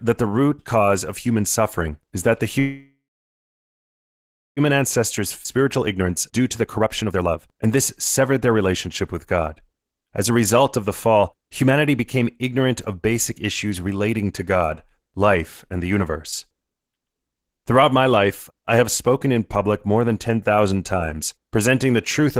that the root cause of human suffering is that the human ancestors fell spiritual ignorance due to the corruption of their love, and this severed their relationship with God. As a result of the fall, humanity became ignorant of basic issues relating to God, life, and the universe. Throughout my life, I have spoken in public more than 10,000 times, presenting the truth